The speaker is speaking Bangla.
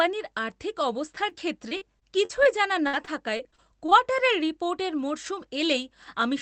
কোম্পানির আর্থিক অবস্থার ক্ষেত্রে কিছুই জানা না থাকায় কোয়ার্টারের রিপোর্টের মরশুম এলেই আমি